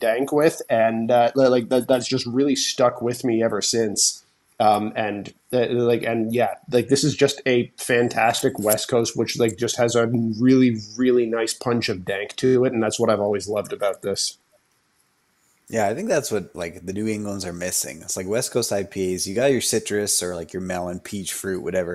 dank with and uh, like that, that's just really stuck with me ever since um, and uh, like and yeah like this is just a fantastic west coast which like just has a really really nice punch of dank to it and that's what i've always loved about this yeah i think that's what like the new englands are missing it's like west coast ipas you got your citrus or like your melon peach fruit whatever